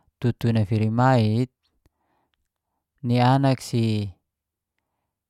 tutu ni firimait, ni anak si